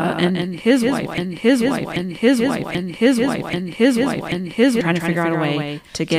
uh, and his wife, trying to figure out a way to get